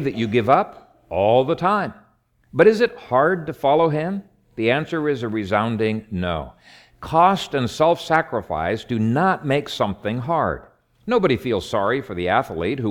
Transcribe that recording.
that you give up? All the time. But is it hard to follow Him? The answer is a resounding no. Cost and self sacrifice do not make something hard. Nobody feels sorry for the athlete who